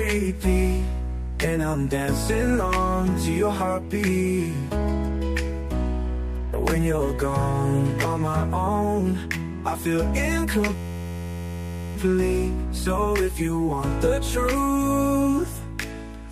repeat and I'm dancing on to your heartbeat when you're gone On my own, I feel incomplete So if you want the truth